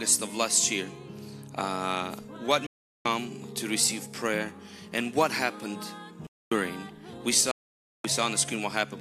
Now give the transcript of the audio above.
of last year uh, what come to receive prayer, and what happened during. We saw we saw on the screen what happened,